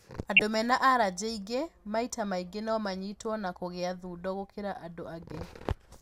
Andũ mena aranjĩ ingĩ maita maingĩ no manyitwo nĩ kũgĩa thundo gũkĩra andũ angĩ.